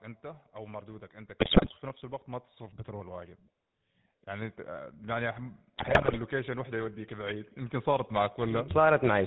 انت او مردودك انت كشخص وفي نفس الوقت ما تصرف بترول وايد يعني يعني احيانا اللوكيشن وحده يوديك بعيد يمكن صارت معك ولا صارت معي